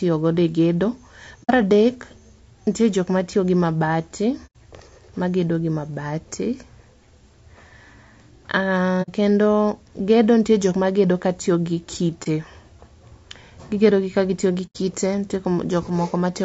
godo e gedo. Maradek, ntie jok matio gi mabati, magedo gi mabati uh kendo gedo ntie jok magedo katiogi kite. Gigedo gi kagitiogi kite, ntie jokmoko matio